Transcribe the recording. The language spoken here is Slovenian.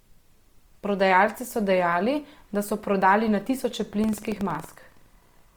Prodajalci so dejali, da so prodali na tisoče plinskih mask.